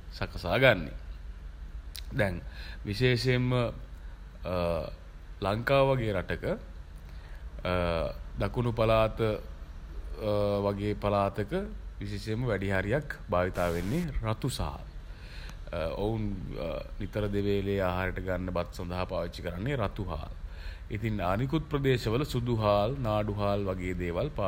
සකසා ගන්නේ. දැන් විශේෂයෙන්ම ලංකාව වගේ රටක දකුණු පළාත වගේ පළාතක විශේෂයෙන්ම වැඩි හරියක් භාවිතා වෙන්නේ රතු සහල්. ඔවුන් නිතර දෙවේලේ ආහාරයට ගන්නෙ බත් සඳහා පාවිච්චි කරන්නේ රතු හාල්. ඉතින් අනිකුත් ප්‍රදේශවල සුදු හාල් නාඩු හාල් වගේ දේවල්